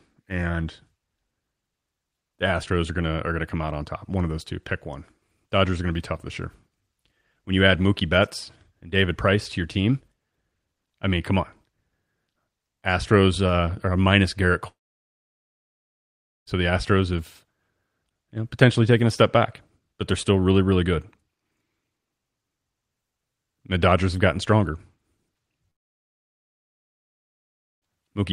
and the Astros are going to are going to come out on top. One of those two, pick one. Dodgers are going to be tough this year. When you add Mookie Betts and David Price to your team, I mean, come on. Astros uh, are minus Gerrit Cole So the Astros have you know, potentially taken a step back, but they're still really, really good. And the Dodgers have gotten stronger. Mookie